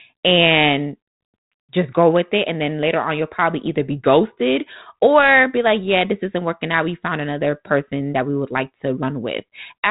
and just go with it and then later on you'll probably either be ghosted or be like yeah this isn't working out we found another person that we would like to run with